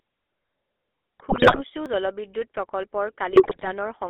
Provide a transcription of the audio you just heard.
খোলংশ্বু জলবিদ্যুৎ প্ৰকল্পৰ কালি ভূটানৰ